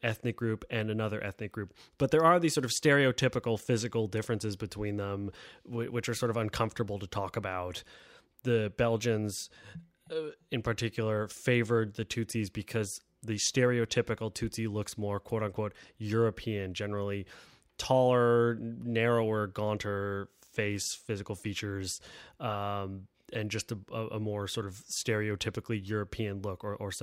ethnic group and another ethnic group, but there are these sort of stereotypical physical differences between them, which are sort of uncomfortable to talk about. The Belgians, uh, in particular, favored the Tutsis because the stereotypical Tutsi looks more quote unquote European, generally taller, narrower, gaunter face, physical features. Um, and just a, a, more sort of stereotypically European look, or, or